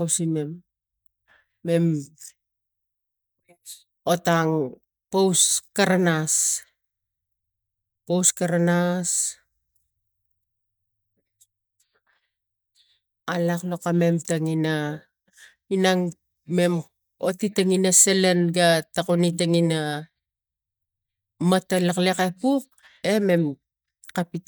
kus imam mem otang pos karanas pos karanas alak kus imam mem otang pos karanas otiting ina satal ga takun etang ina mata laklak kiak kuk e mem kapiteng